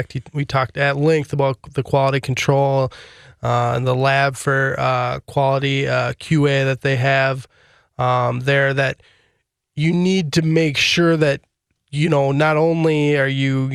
we talked at length about the quality control uh, and the lab for uh, quality uh, qa that they have um, there that you need to make sure that you know, not only are you,